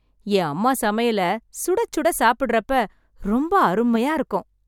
என் அம்மா சமையல , சுடச்சுட சாப்பிடறப்ப ரொம்ப அருமையா இருக்கும்